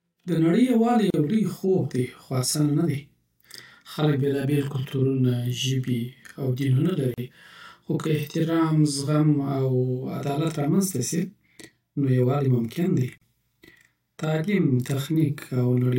د نړۍ یووالی یو لوی خوب دی خو اسانه نه دی. خلک بېلابېل کلتورونه، ژبې، او دینونه لري. خو که احترام، زغم، او عدالت رامنځ ته سی، نو یووالی ممکن دی تعلیم، تخنیک، او